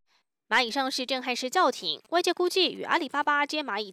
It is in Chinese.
蚂蚁上市震撼式叫停，外界估计与阿里巴巴兼蚂蚁集